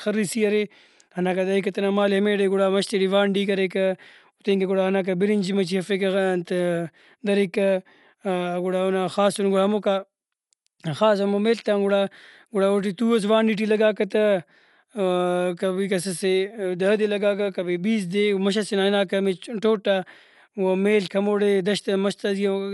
خرسی ارے ہنداکا دریکہ تینا مالے ہمیڑے گڑا مش تے ٹی وانڈی کریکہ تینکہ گڑا ہنداکا برنچ مچہ ہرفیکہ انت دریکہ گڑا اونا خاسن گڑا ہموکا خاص ہمو میل تان گڑا گڑا اوٹی تُو ئس وانڈی ٹی لگاکہ تہ کبھی کس سے دہ دے لگاکہ کبھی بیس دے مش سے نا ہناکہ ہمے ٹوٹ آ گڑا میلک ہموڑے دشت ئنا مش تا زیہا